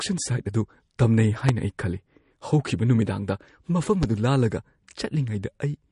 Side ꯑꯗꯨ ꯇꯝꯅꯩ ꯍꯥꯏꯅ ꯑꯩ ꯈꯜꯂꯤ꯫ ꯍꯧꯈꯤꯕ ꯅꯨꯃꯤꯗꯥꯡꯗ ꯃꯐꯝ ꯑꯗꯨ ꯂꯥꯜꯂꯒ ꯆꯠꯂꯤꯉꯩꯗ ꯑꯩ